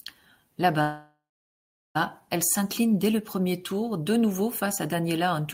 Là-bas, elle s'incline dès le premier tour de nouveau face à Daniela